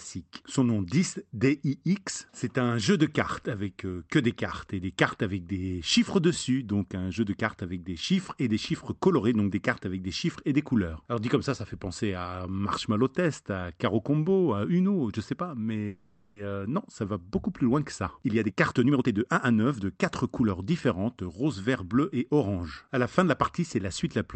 classique. Son nom 10, d c'est un jeu de cartes avec euh, que des cartes, et des cartes avec des chiffres dessus, donc un jeu de cartes avec des chiffres et des chiffres colorés, donc des cartes avec des chiffres et des couleurs. Alors dit comme ça, ça fait penser à Marshmallow Test, à Caro Combo, à Uno, je sais pas, mais euh, non, ça va beaucoup plus loin que ça. Il y a des cartes numérotées de 1 à 9 de 4 couleurs différentes, rose, vert, bleu et orange. À la fin de la partie, c'est la suite la plus